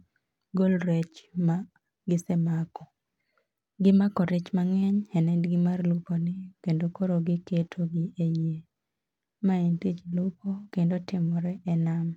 gol rech magi semako. Gimako rech mang'eny e nedgi mar luponi kendo koro giketogi e yie. Maen tich luopo kendo timore e nam,